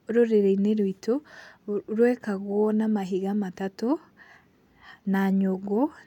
rũrĩrĩ-inĩ ruitũ rwekagwo na mahiga matatũ, na nyũngũ